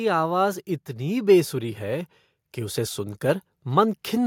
आवाज़ इतनी बेसुरी है कि उसे सुन कर मन खिन्न